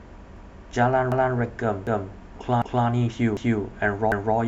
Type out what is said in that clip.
Jalan Rengkam Clunny Hill and Royal